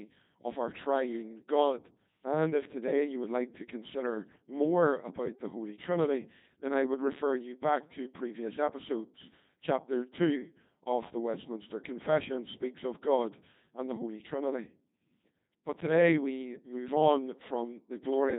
of our triune God. And if today you would like to consider more about the Holy Trinity, then I would refer you back to previous episodes. Chapter 2 of the Westminster Confession speaks of God and the Holy Trinity. But today we move on from the glorious